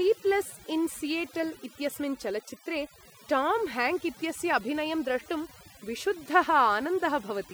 Sleepless in Seattle इत्यस्मिन् चलच्चित्रे Tom Hank इत्यस्य अभिनयं द्रष्टुं विशुद्धः आनन्दः भवति।